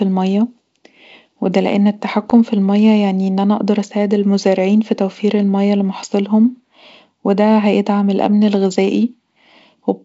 الميه وده لأن التحكم في الميه يعني ان انا اقدر اساعد المزارعين في توفير الميه لمحاصيلهم وده هيدعم الأمن الغذائي